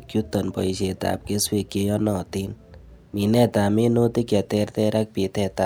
boisietab keswek cheyonotin, minetab minutik cheterter ak bitetab